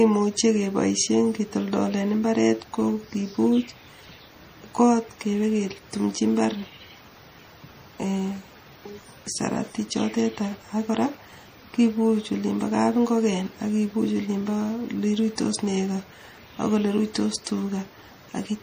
chekimuchei kepoishen ketoldolen imbaret kokepuch kot apketumichi imbar en sarati chotetai ak kora kepuch oliimbo kapingoken ak kipuch olimbo lirutois neko ak oleruitos tuga akityo